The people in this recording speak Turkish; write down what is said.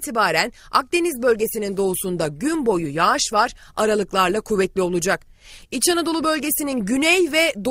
itibaren Akdeniz bölgesinin doğusunda gün boyu yağış var, aralıklarla kuvvetli olacak. İç Anadolu bölgesinin güney ve